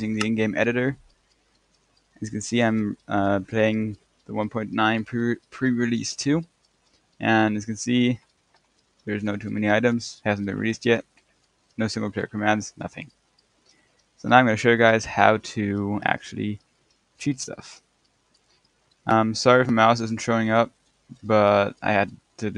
using the in-game editor. As you can see I'm uh, playing the 1.9 pre-release pre 2 and as you can see there's no too many items, hasn't been released yet, no single player commands, nothing. So now I'm going to show you guys how to actually cheat stuff. Um, sorry if my mouse isn't showing up, but I had to do